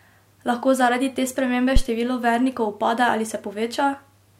Lahko zaradi te spremembe število vernikov upade ali se poveča?